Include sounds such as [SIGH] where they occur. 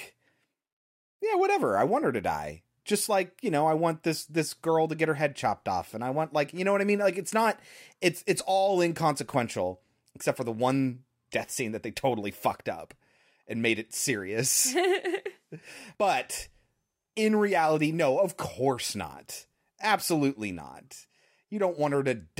yeah whatever i want her to die just like you know i want this this girl to get her head chopped off and i want like you know what i mean like it's not it's it's all inconsequential except for the one death scene that they totally fucked up and made it serious [LAUGHS] but in reality no of course not Absolutely not. You don't want her to